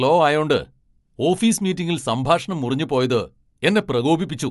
Slow ആയോണ്ട് office മീറ്റിംഗിൽ സംഭാഷണം മുറിഞ്ഞു പോയത് എന്നെ പ്രകോപിപ്പിച്ചു.